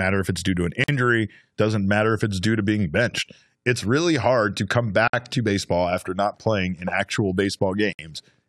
matter if it's due to an injury, doesn't matter if it's due to being benched. It's really hard to come back to baseball after not playing in actual baseball games